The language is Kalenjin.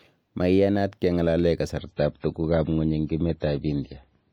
Maiyanat keng'alalee kasartab tuguk ab kwonyik eng emet ab india